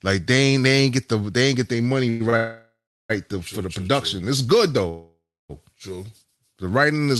like they ain't they ain't get the they ain't get their money right true, for the true, production. True. It's good though. True. The writing is